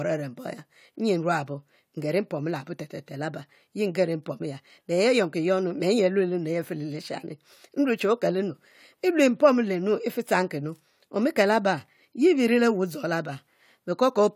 are mbor ya mi nruabo ngeri mpomo labo te te te ngeri mpomo ya le yi ayonki yong nu ageri aluelo che he’ agefe lilishani, mue chie oke wunu, e'lue mpomo lenu e'fe tchankinu, omikel laba, hi e'rile weh dzo laba belo ke